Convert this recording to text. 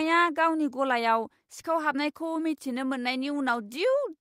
गावनि गलायाव सिखाव हाबनायखौ मिथिनो मोननायनि उनाव दिउ